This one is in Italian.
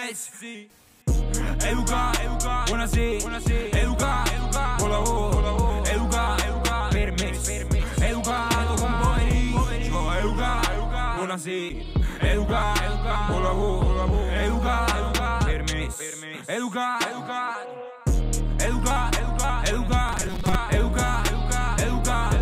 interessi Educa, educa, buonasera, buonasera Educa, educa, buon lavoro, buon lavoro Educa, educa, per me, per me Educa, educa, buonasera Educa, educa, educa, vos, hola vos. Educa, educa, permis, educa, educa, educa, educa.